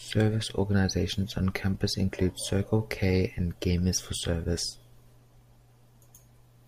Service organizations on campus include Circle K and Gamers for Service.